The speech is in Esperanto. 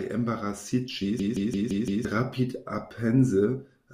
embarasiĝis, rapidapense